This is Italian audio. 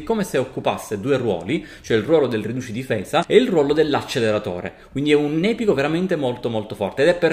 è come se occupasse due ruoli, cioè il ruolo del riduci difesa e il ruolo dell'acceleratore, quindi è un epico veramente molto molto forte ed è per